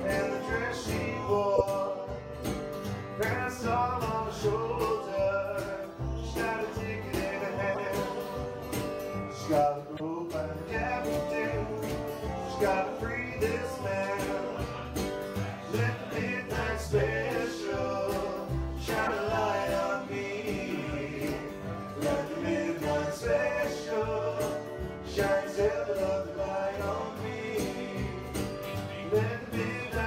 the dress she wore. Pants all on her shoulder. She's got a ticket in her hand. She's got to go by the captain. She's got to free this man.